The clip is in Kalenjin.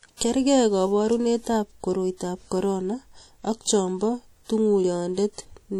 kergei kaborunoetab koroitab korona ak cha bo tunguyonde